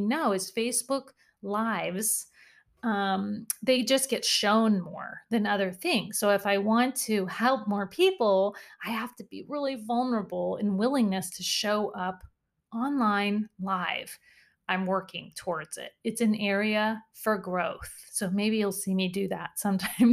know is Facebook Lives um, they just get shown more than other things. So if I want to help more people, I have to be really vulnerable in willingness to show up online live. I'm working towards it. It's an area for growth. So maybe you'll see me do that sometime